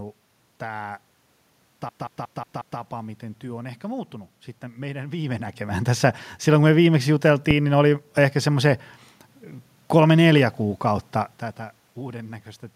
tämä tapa, miten työ on ehkä muuttunut sitten meidän viime näkemään. Tässä silloin, kun me viimeksi juteltiin, niin oli ehkä semmoisen kolme-neljä kuukautta tätä uuden näköistä